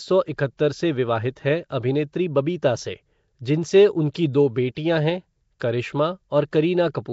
सौ इकहत्तर से विवाहित हैं अभिनेत्री बबीता से, जिनसे उनकी दो बेटियाँ हैं, करिश्मा और करीना कपूर।